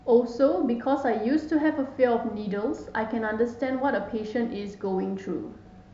also because I used to have a fear of needles I can understand what a patient is going through